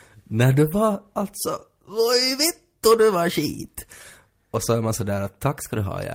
när du var alltså, oj vittu du var skit! Och så är man sådär att tack ska du ha